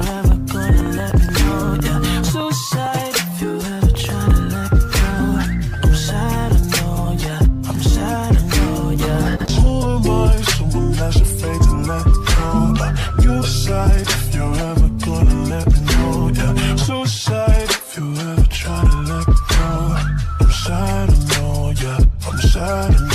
ever gonna let me know. Yeah, suicide if you ever try to let me go. I'm sad, I know, yeah. I'm sad, I know, yeah. Who am I? Someone that's afraid to let go. Uh, your side, if you're ever don't